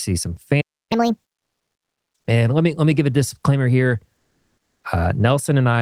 see some family. And let me let me give a disclaimer here. Uh, Nelson and I